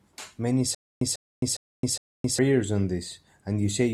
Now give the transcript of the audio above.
Many careers on this, and you say you